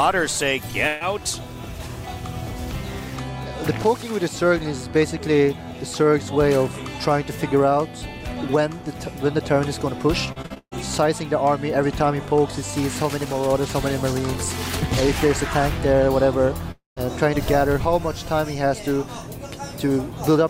Marauders say, get out. The poking with the Zerglings is basically the Zerg's way of trying to figure out when the, when the turn is going to push sizing the army every time he pokes, he sees how many marauders, how many marines, if there's a tank there, whatever, uh, trying to gather how much time he has to to build up